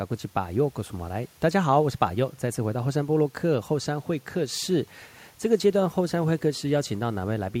古吉巴哟，古苏马来，大家好，我是巴哟，再次回到后山波洛克后山会客室。这个阶段后山会客室邀请到哪位来宾